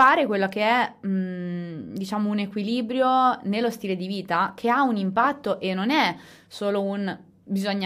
trovare quello che è, mh, mm, diciamo, un equilibrio nello stile di vita che ha un impatto e non è solo un bisogna